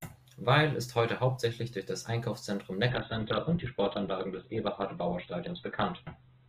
Weil ist heute hauptsächlich durch das Einkaufszentrum Neckar-Center und die Sportanlagen des Eberhard-Bauer-Stadions bekannt.